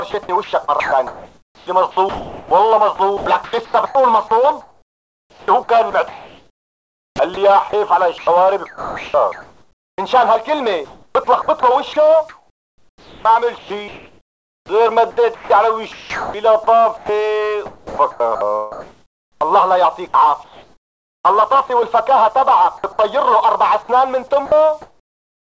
ورجيتني وشك مرة تانية سيدي مظلوم والله مظلوم لك لسه بتقول مظلوم سيدي هو كان المعتدي قال لي يا حيف على الشوارب يكون بوشك من شان هالكلمة بطلق بطله وشه سيدي ما عمل شي غير مديت ايدي على وشه بلطافة وفكاهة الله لا يعطيك عافية هاللطافة والفكاهة تبعك بتطير له أربع أسنان من تمه